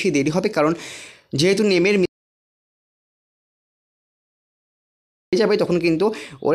দেরি হবে কারণ যেহেতু নেমের যাবে তখন কিন্তু ওরা